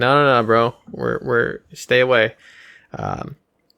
no, no, no, bro. We're, we're, stay away. Um,